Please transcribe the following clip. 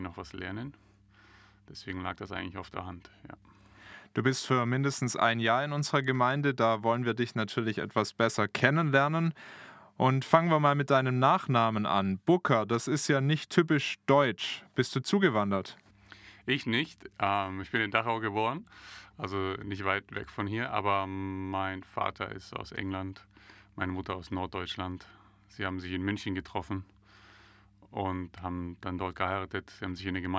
noch was lernen. Deswegen lag das eigentlich auf der Hand. Ja. Du bist für mindestens ein Jahr in unserer Gemeinde. Da wollen wir dich natürlich etwas besser kennenlernen. Und fangen wir mal mit deinem Nachnamen an. Booker, das ist ja nicht typisch deutsch. Bist du zugewandert? Ich nicht. Ähm, ich bin in Dachau geboren, also nicht weit weg von hier, aber mein Vater ist aus England, meine Mutter aus Norddeutschland. Sie haben sich in München getroffen und haben dann dort geheiratet. Sie haben sich in der